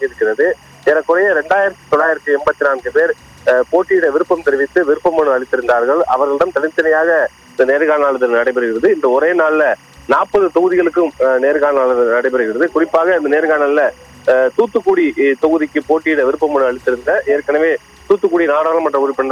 இருக்கிறது ஏறக்குறைய இரண்டாயிரத்தி தொள்ளாயிரத்தி எண்பத்தி நான்கு பேர் போட்டியிட விருப்பம் தெரிவித்து விருப்ப மனு அளித்திருந்தார்கள் அவர்களிடம் தனித்தனியாக இந்த நேர்காணலானது நடைபெறுகிறது இந்த ஒரே நாள்ல நாற்பது தொகுதிகளுக்கும் நேர்காணல் நடைபெறுகிறது குறிப்பாக இந்த நேர்காணல்ல தூத்துக்குடி தொகுதிக்கு போட்டியிட விருப்ப மனு அளித்திருந்த ஏற்கனவே தூத்துக்குடி நாடாளுமன்ற உறுப்பினராக